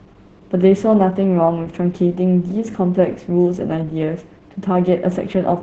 but they saw nothing wrong with truncating these complex rules and ideas to target a section of